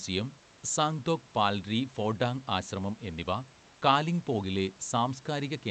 museum, Zang Dhok Palri Phodong ആശ്രമം എന്നിവ കാലിംപോംഗിലെ സാംസ്‌കാരിക